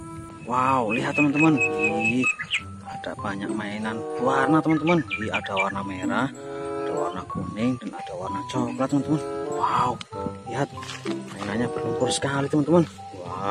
wow lihat teman-teman ada banyak mainan warna teman-teman ada warna merah ada warna kuning dan ada warna coklat teman-teman wow lihat mainannya berlumpur sekali teman-teman wow